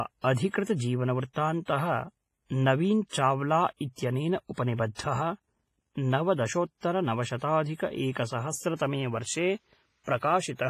अधिकृतजीवनवृत्तान्तः नवीन् चाव्ला इत्यनेन उपनिबद्धः, नवदशोत्तरनवशताधिकएकसहस्रतमे वर्षे प्रकाशितः